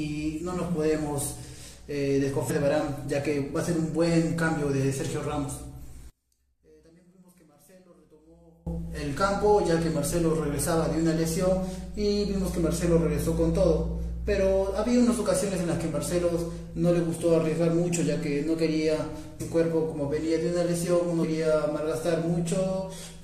y no nos podemos eh, desconfiar de Barán, ya que va a ser un buen cambio de Sergio Ramos. Eh, también vimos que Marcelo retomó el campo, ya que Marcelo regresaba de una lesión y vimos que Marcelo regresó con todo. Pero había unas ocasiones en las que Marcelo no le gustó arriesgar mucho, ya que no quería su cuerpo, como venía de una lesión, no quería malgastar mucho.